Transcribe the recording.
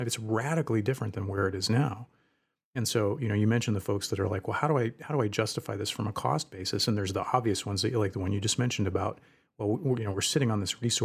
It's radically different than where it is now. And so, you know, you mentioned the folks that are like, well, how do I how do I justify this from a cost basis? And there's the obvious ones that you like the one you just mentioned about well, you know, we're sitting on this resource